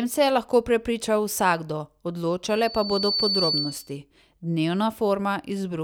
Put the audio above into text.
se je lahko prepričal vsakdo, odločale pa bodo podrobnosti, dnevna forma, izbruh